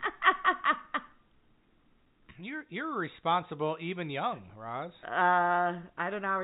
you're you're responsible even young, Roz. Uh, I don't know how